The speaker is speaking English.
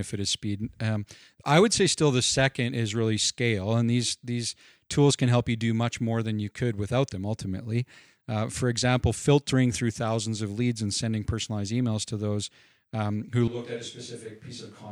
is speed. Um, I would say still the second is really scale, and these these tools can help you do much more than you could without them ultimately. Uh, for example, filtering through thousands of leads and sending personalized emails to those um, who looked at a specific piece of